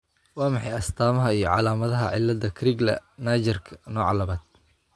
Waa maxay astamaha iyo calaamadaha cilada Crigler Najjarka, nooca labaad?